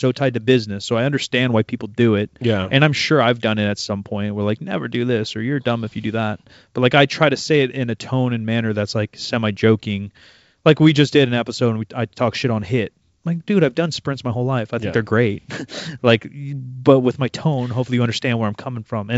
so tied to business, so I understand why people do it. Yeah, and I'm sure I've done it at some point. We're like, never do this, or you're dumb if you do that. But like, I try to say it in a tone and manner that's like semi joking. Like we just did an episode, and we, I talk shit on HIIT, like, dude, I've done sprints my whole life. I think yeah. they're great. like, but with my tone, hopefully you understand where I'm coming from. And